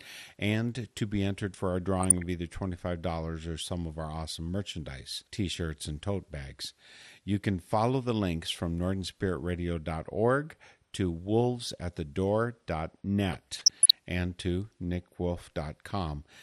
and to be entered for our drawing of either $25 or some of our awesome merchandise, t-shirts and tote bags. You can follow the links from northernspiritradio.org to WolvesAtTheDoor.net and to nickwolf.com.